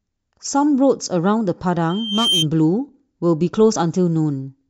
some roads around the Padang marked in blue will be closed until noon